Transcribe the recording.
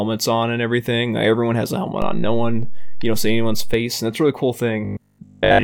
helmets on and everything. everyone has a helmet on. No one you don't see anyone's face, and that's a really cool thing they've added